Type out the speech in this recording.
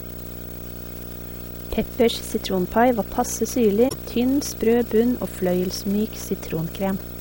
Peppers sitronpai var passe syrlig, med tynn, sprø bunn og fløyelsmyk sitronkrem.